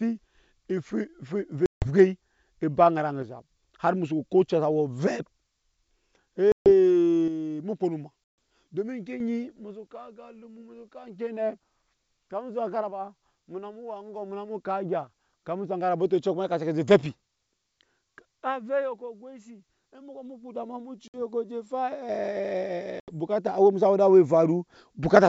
efu efu ovɛ ovwei eba eŋet ana ezam, har musu ko ocɛ sawe ovɛp oo, mu kpo nu ma domi kap oŋke ne kami musu hankar ba mun mu we aŋgɔm muna mu kap egya kami musu ankara bete ocɛ ŋ sake je tepi avɛp eyoko agis eme amɛko musu ko odammuwa mu cu eyoks je fai ebuka bukata